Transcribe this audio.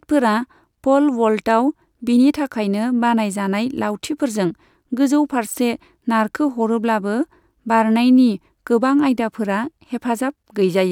एथलिटफोरा pole वल्टआव बिनि थाखायनो बानायजानाय लावथिफोरजों गोजौफारसे नारखो हरोब्लाबो बारनायनि गोबां आयदाफोरा हेफाजाब गैजायै।